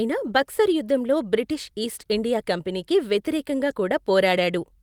ఆయన బక్సర్ యుద్ధంలో British East India కంపెనీకి వ్యతిరేకంగా కూడా పోరాడాడు.